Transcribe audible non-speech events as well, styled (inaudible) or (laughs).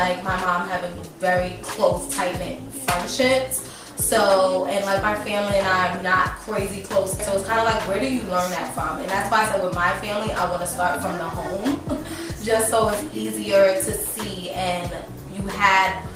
like my mom having very close, tight knit friendships. So, and like my family and I are not crazy close So it's kind of like, where do you learn that from? And that's why I said with my family, I want to start from the home, (laughs) just so it's easier to see and you had,